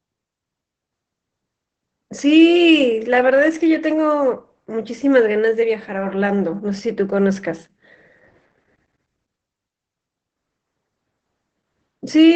Sí, la verdad es que yo tengo muchísimas ganas de viajar a Orlando, no sé si tú conozcas.